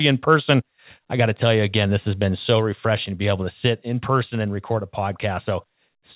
you in person. I got to tell you again, this has been so refreshing to be able to sit in person and record a podcast. So,